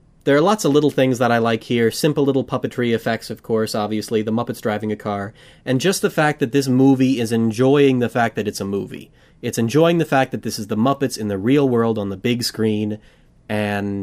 There are lots of little things that I like here. Simple little puppetry effects, of course, obviously, the Muppets driving a car, and just the fact that this movie is enjoying the fact that it's a movie. It's enjoying the fact that this is the Muppets in the real world on the big screen, and